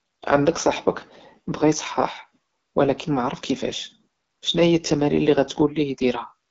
عندك صاحبك بغا يصحاح، ولكن معرف كيفاش، شناهيا التمارين اللي غادي تقوليه يديرها؟